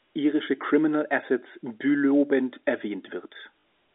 irische Criminal Assets Bülobend erwähnt wird.